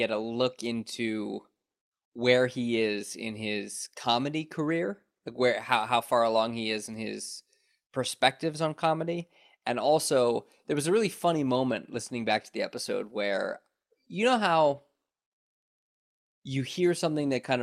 get a look into where he is in his comedy career, like where how how far along he is in his perspectives on comedy, and also, there was a really funny moment listening back to the episode where you know how you hear something that kind